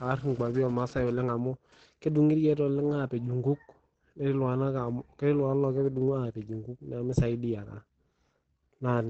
aar inkwapi ormaasai oleng amu kedung'i irkeek oleng apej inkuk, netii iltung'anak ketii iltung'anak logira adung'u apej inkuk pemisaidia. Na